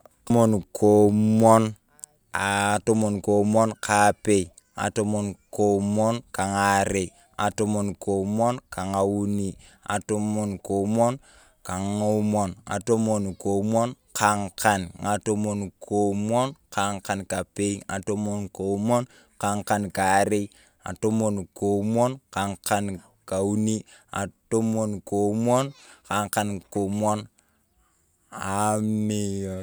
Ng'atomon komon, ng'atomon komon kaapei, ng'atomon komon kaang'arei, ng'atomon komon kaang’au, ng'atomon, komon kaang'omon, ng'atomon komon kaang’akaan, ng'atomon komon kaang’akaapei, ng'atomon komon kang'akankarei, ng’atomon komon kaang’akankauni, ng’atomon komon kaang’akaakoomon, amiat.